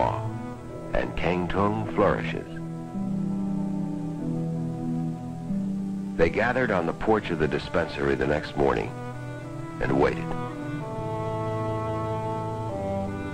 all, and Keng Tung flourishes. They gathered on the porch of the dispensary the next morning and waited.